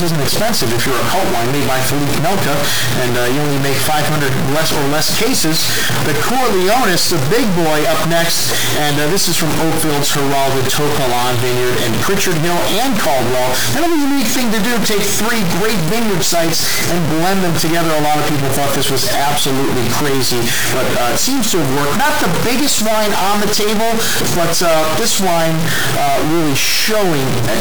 isn't expensive if you're a cult wine made by Philippe Melka, and uh, you only make five hundred less or less cases. The Corleonis, the big boy, up next, and uh, this is from Oakville's Heralded To Kalon Vineyard and Pritchard Hill and Caldwell. Kind of a unique thing to do: take three great vineyard sites and blend them together. A lot of people thought this was absolutely crazy, but uh, it seems to have worked. Not the biggest wine on the table, but uh, this wine uh, really showing an